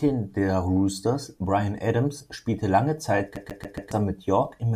Kapitän der Roosters Bryan Adams spielte lange Zeit gemeinsam mit York in